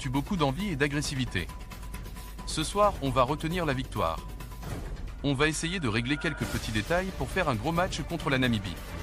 eu beaucoup d'envie et d'agressivité. Ce soir, on va retenir la victoire. On va essayer de régler quelques petits détails pour faire un gros match contre la Namibie.